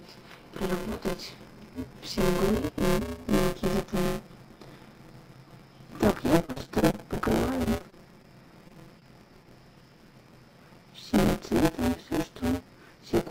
проработать все углы и мелкие детали. Так, я просто покрываю синим цветом все, что все